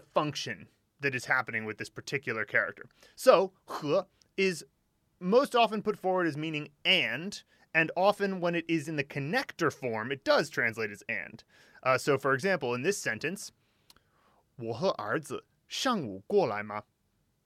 function that is happening with this particular character. So is most often put forward as meaning and, and often when it is in the connector form, it does translate as and. Uh, so, for example, in this sentence, 我和儿子上午过来吗?